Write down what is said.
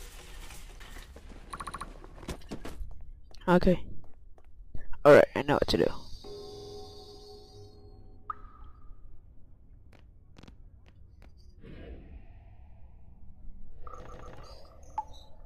Okay. Alright, I know what to do.